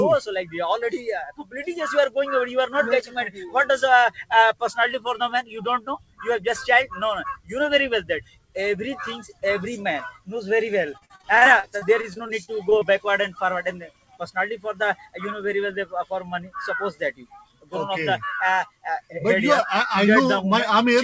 Oh, so like the already uh, completely yes, you are going over. You are not catching my. What does uh, uh, personality for the man? You don't know. You have just child. No, no. You know very well that everything every man knows very well. And uh, there is no need to go backward and forward and personality for the uh, you know very well they, uh, for money suppose that you go okay. the uh, but you I, know my Amir